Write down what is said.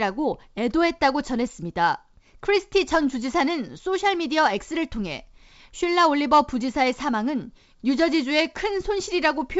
날이라고 애도했다고 전했습니다. 크리스티 전 주지사는 소셜미디어 X를 통해 슐라 올리버 부지사의 사망은 뉴저지주의 큰 손실이라고